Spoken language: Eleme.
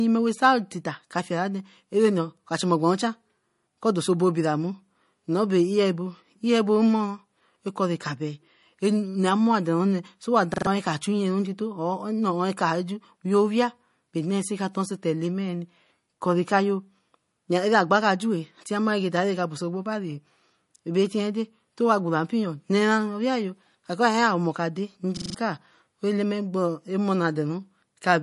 yime kai tita ka pie aden arenu chama boron chan ko dorsobobiramu noor ba eabor eabor nmoru ekabe ka mor dor eka chu yen ntito or nne onne ka ju wee awia bae nee nsi ka ton sey Eleme kori kayo agba kajueh tiama obari eh atiende towa gbo impee yo neera awai yo, amoka dey njiakai, Eleme do emona doru